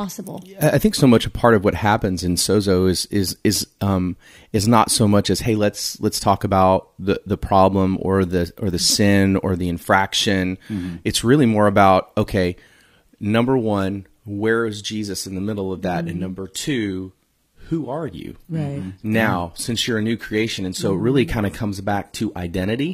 possible i think so much a part of what happens in sozo is is is um is not so much as hey let's let's talk about the the problem or the or the sin or the infraction mm-hmm. it's really more about okay number 1 where is jesus in the middle of that mm-hmm. and number 2 who are you right mm-hmm. now yeah. since you're a new creation and so mm-hmm. it really mm-hmm. kind of comes back to identity